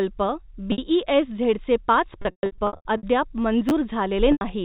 बीईएसझेडचे पाच प्रकल्प अद्याप मंजूर झालेले नाहीत.